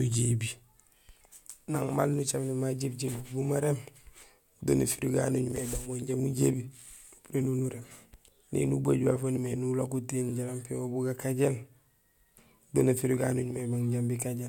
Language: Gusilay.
ujébi; nang maal nucaméné ma jébijébi bumaréén; do néfitgo yayu nuñumé ébang mo inja mujébi nupurénul nuréé. Néni ubajul waaf waan numimé éni ulako tiyééŋ jaraam piyo wo bugakajéén; do néfrigo yayu nuñumé ébang jambi kajéén,